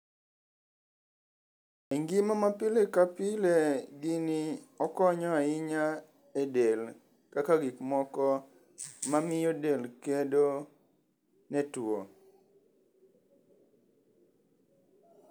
E ngima ma pile ka pile gini okonyo ahinya e del kaka gik moko mamiyo del kedo ne tuo.